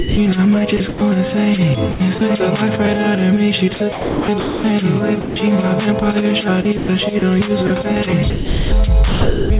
machine, I might just go insane. And suck the life right out of me, she took away the pain. She my vampire shawty, but she don't use her fangs. Mystery